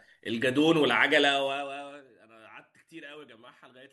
الجدون والعجله و و و. انا قعدت كتير قوي اجمعها لغايه